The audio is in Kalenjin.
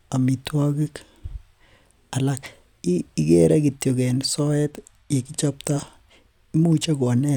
amitwogik alak igere kityok en soet Ole kichopto imuche ko